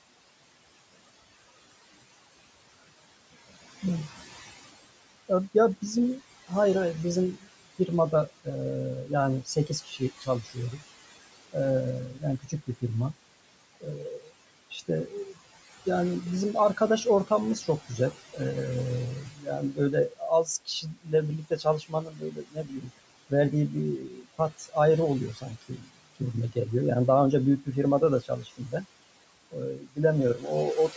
hı. E, Ya bizim hayır hayır bizim firmada e, yani 8 kişi çalışıyoruz. E, yani küçük bir firma. E, işte e, yani bizim arkadaş ortamımız çok güzel. E, yani böyle az kişiyle birlikte çalışmanın böyle ne bileyim verdiği bir tat ayrı oluyor sanki gibime geliyor. Yani daha önce büyük bir firmada da çalıştım ben. E, bilemiyorum o, o